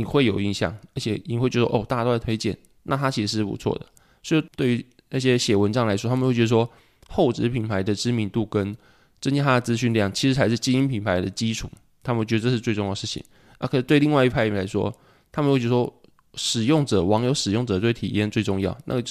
会有印象，而且你会觉得哦，大家都在推荐，那它其实是不错的。所以对于那些写文章来说，他们会觉得说，后置品牌的知名度跟。增加他的资讯量，其实才是经营品牌的基础。他们觉得这是最重要的事情啊。可是对另外一派人来说，他们会觉得说，使用者、网友、使用者对体验最重要，那个就